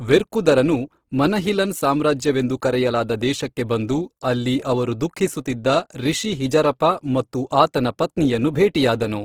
ವೆರ್ಕುದರನು ಮನಹಿಲನ್ ಸಾಮ್ರಾಜ್ಯವೆಂದು ಕರೆಯಲಾದ ದೇಶಕ್ಕೆ ಬಂದು, ಅಲ್ಲಿ ಅವರು ದುಃಖಿಸುತ್ತಿದ್ದ ರಿಷಿ ಹಿಜರಪಾ ಮತ್ತು ಆತನ ಪತ್ನಿಯನ್ನು ಭೇಟಿಯಾದನು.